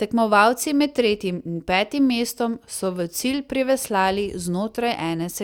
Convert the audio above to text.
Tekmovalci med tretjim in petim mestom so v cilj priveslali znotraj ene